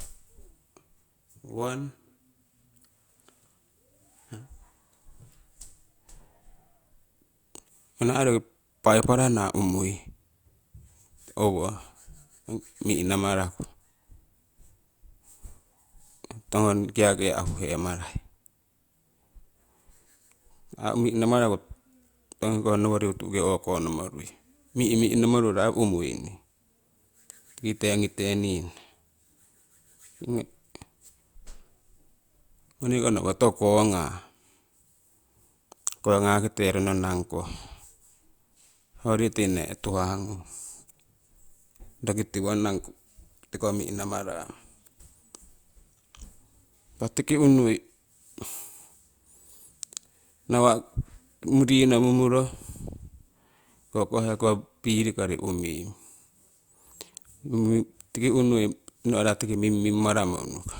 One ngoni aii roki paipalana umuii owo mihnamaraku, kiakia huhemarai, mi'namaraku ongi koh noworii mihmihnomoruro umui tikite ongite nino ngonikono owokoto konga, kongakite ronnanangkoh hoyori tinee tuhahngung roki tiwoninang tiko mihnamarang. Impah tiki unui nawa' rino ummuro owo koh heko fieldkori umming tiki unui no'ra tiki mingmingmaramo unnure